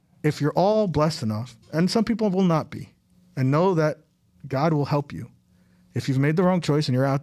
if you're all blessed enough, and some people will not be, and know that God will help you. If you've made the wrong choice and you're out